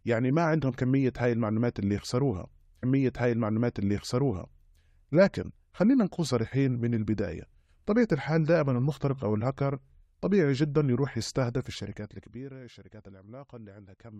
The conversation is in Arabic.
يعني ما عندهم كمية هاي المعلومات اللي يخسروها لكن خلينا نكون صريحين من البداية طبيعة الحال دائما المخترق أو الهكر طبيعي جدا يروح يستهدف الشركات الكبيرة الشركات العملاقة اللي عندها كم